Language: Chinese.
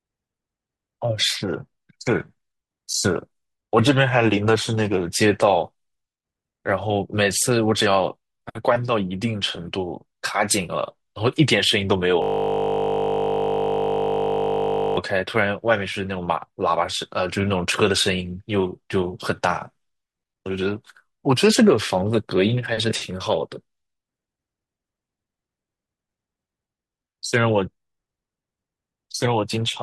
哦，是是，是，我这边还临的是那个街道，然后每次我只要关到一定程度卡紧了，然后一点声音都没有开，突然外面是那种马喇叭声，呃，就是那种车的声音又就很大。我觉得这个房子隔音还是挺好的，虽然我虽然我经